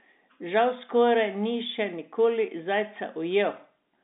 Žal skoraj ni še nikoli zajca ujel ...